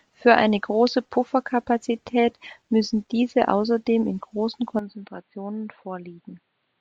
Für eine große Pufferkapazität müssen diese außerdem in großen Konzentrationen vorliegen.